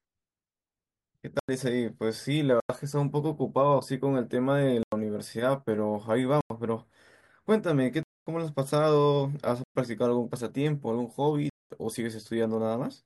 ¿Qué tal, Isaí? Pues sí, la verdad es que estaba un poco ocupado así con el tema de la universidad, pero ahí vamos, pero cuéntame, ¿qué ¿Cómo lo has pasado? ¿Has practicado algún pasatiempo, algún hobby o sigues estudiando nada más?